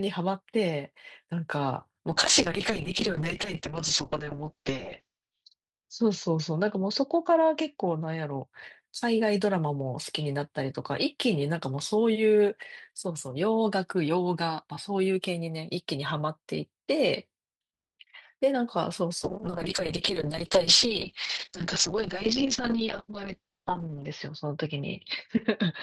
にハマって、なんか、もう歌詞が理解できるようになりたいってまずそこで思って、そうそうそう。なんかもうそこから結構なんやろ、海外ドラマも好きになったりとか、一気になんかもうそういう、そうそう、洋楽、洋画、まあ、そういう系にね、一気にハマっていって、で、なんかそうそう、なんか理解できるようになりたいし、なんかすごい外人さんに憧れたんですよ、その時に。